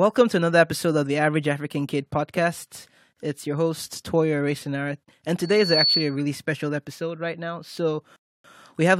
Welcome to another episode of the Average African Kid podcast. It's your host, Toya Raisinara. And today is actually a really special episode right now. So we have